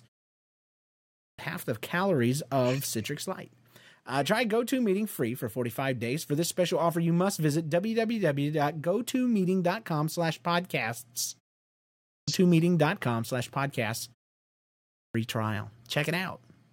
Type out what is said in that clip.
half the calories of Citrix Light. Uh, try GoToMeeting free for 45 days. For this special offer, you must visit www.gotomeeting.com slash podcasts. gotomeeting.com slash podcasts free trial. Check it out